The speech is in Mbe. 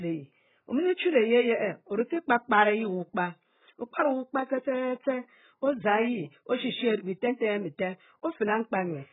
le yi omiliche le yi aye oriki kpar kpar eyi wukpa, okparo wu kpa ste ste ste, odzang yi oshibri beten ten beten, ofe le mkpuyue